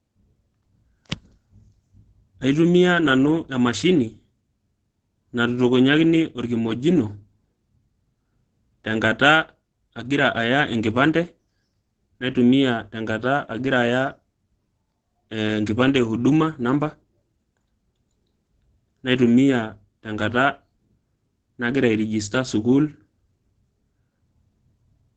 Aitumiya nanu emashini natukunyakini olkimojino, tenkata agira aya enkipande, naitumiya tenkata agira aya enkipande e Huduma namba, naitumiya tenkata agira airegista sukuul,